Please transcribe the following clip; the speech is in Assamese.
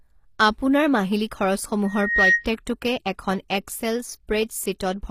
আপোনাৰ মাহিলি খৰচসমূহৰ প্ৰত্যেকটোকে এখন এক্সেল স্প্ৰেডশ্বীটত